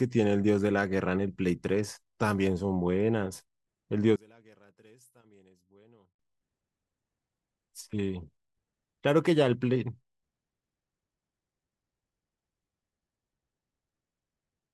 que tiene el Dios de la Guerra en el Play 3, también son buenas. El Dios de la Guerra tres también es bueno. Sí. Claro que ya el Play.